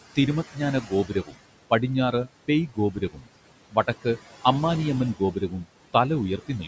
തിരുമജ്ഞാന ഗോപുരവും പടിഞ്ഞാറ് പേയ്ഗോപുരവും വടക്ക് അമ്മാനിയമ്മൻ ഗോപുരവും തല ഉയർത്തി